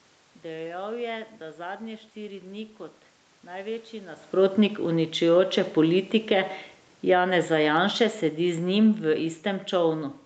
Dejal je, da zadnje štiri dni kot največji nasprotnik uničujoče politike Janeza Janše sedi z njim v istem čolnu.